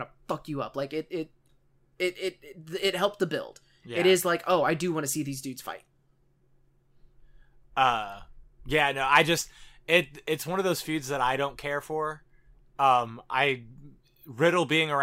to fuck you up. Like it it it it it, it helped the build. Yeah. It is like, oh, I do want to see these dudes fight. Uh, yeah, no, I just it it's one of those feuds that I don't care for. Um, I Riddle being